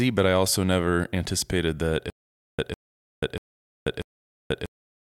but I also never anticipated that it you